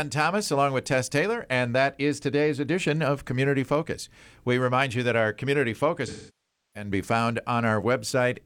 Thomas, along with Tess Taylor, and that is today's edition of Community Focus. We remind you that our Community Focus be found on our website